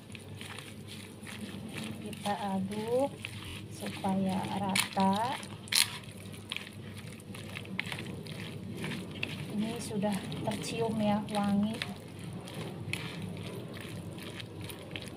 kita aduk supaya rata ini sudah tercium ya wangi